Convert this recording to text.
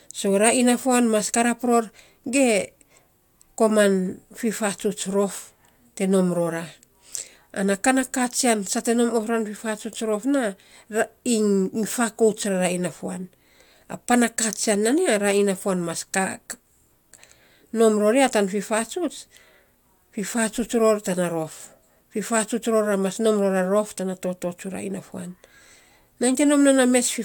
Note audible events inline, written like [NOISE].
So ra inafuan mas karap ror ge, koman fifatsuts rof te nom rora. Ana ka na katsian sa te nom ot roran fifatsuts rof naa [HESITATION] iny iny fakauts rara inafuan. A pana katsian nan ya, ra inafuan mas [HESITATION] nom ror ya tan fifatsuts, fifatsuts ror tana rof, fifatsuts rof ra mas nom ror a rof tana toto tsura inafuan. Ai te nom non na mes